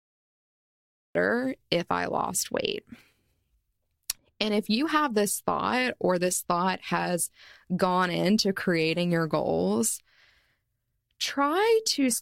just better if I lost weight. And if you have this thought or this thought has gone into creating your goals, try to